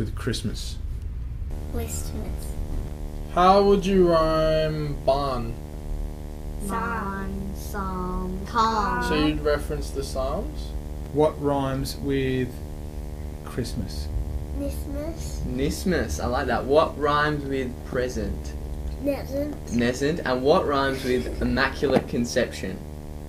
with Christmas? Listmas. How would you rhyme barn? Psalm. Psalm. Psalm. So you'd reference the Psalms? What rhymes with Christmas? Nismas. Nismas. I like that. What rhymes with present? Nescent. Nescent. And what rhymes with Immaculate Conception?